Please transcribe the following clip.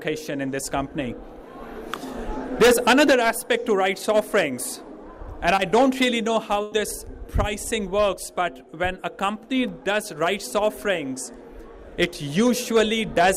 allocation in this company. There's another aspect to rights offerings, and I don't really know how this pricing works, but when a company does rights offerings, it usually does